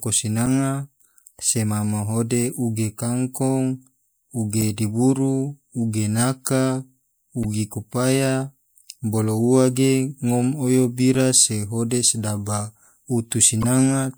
oko sinanga, sema mahode uge kangkong, uge diburu, uge naka uge kapaya, bolo ua ge ngom oyo bira se hode sedaba utu sinanga,